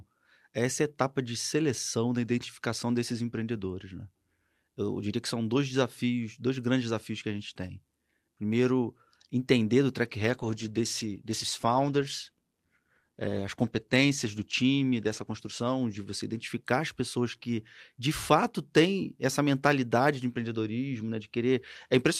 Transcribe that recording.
essa etapa de seleção, da identificação desses empreendedores. Né? Eu diria que são dois desafios, dois grandes desafios que a gente tem. Primeiro, entender do track record desse, desses founders, é, as competências do time, dessa construção, de você identificar as pessoas que de fato têm essa mentalidade de empreendedorismo, né, de querer. É impressionante.